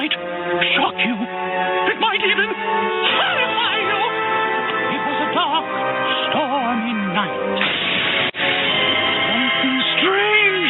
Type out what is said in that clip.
might shock you. It might even horrify you was a dark, stormy night. Something strange